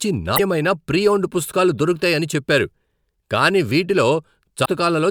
నాణ్యమైన pre owned పుస్తకాలు దొరుకుతాయని చెప్పారు, కానీ వీటిలో పుస్తకాలలో